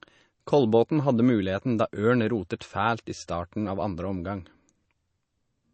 Kolbotn hadde muligheten da Ørn rotet fælt i starten av 2. omgang.